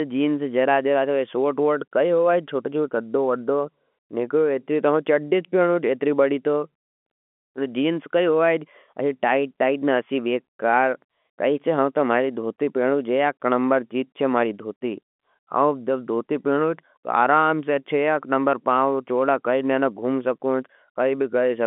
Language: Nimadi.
जीन्स जरा जरा से सूट। चड्डी होवेच इतनी बदी तो, जीन्स का क्या होव्ह टाइट टाइट। हम तो महरी धोती पहनो छे, एक नंबर चीज छे महरी धोती। जब धोती पहनु हूँ, तो आराम से छह आठ नंबर पाव चौड़ा कराने नी घूम स्कू।